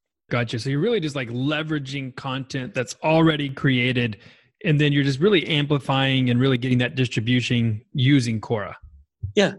Gotcha. So you're really just like leveraging content that's already created, and then you're just really amplifying and really getting that distribution using Quora. Yeah,